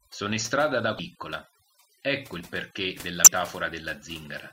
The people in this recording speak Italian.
Sono in strada da piccola, ecco il perché della metafora della zingara.